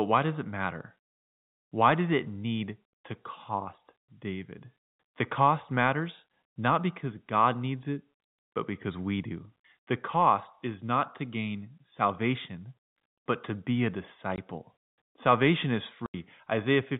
why does it matter? Why did it need to cost David? The cost matters not because God needs it, but because we do. The cost is not to gain salvation, but to be a disciple. Salvation is free. Isaiah